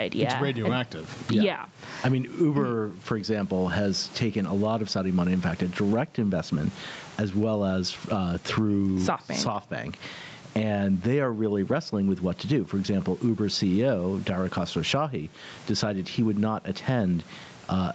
idea. It's radioactive. And, yeah. yeah. I mean, Uber, for example, has taken a lot of Saudi money, in fact, a direct investment, as well as uh, through SoftBank. SoftBank. And they are really wrestling with what to do. For example, Uber CEO Dara Khosrowshahi Shahi decided he would not attend uh,